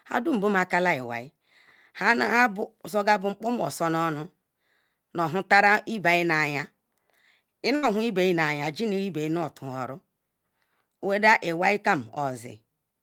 han bul mk pom osununu ohantal iben nu iyan nu hun ben nu iyan nu hun iben nu iyam an nuturing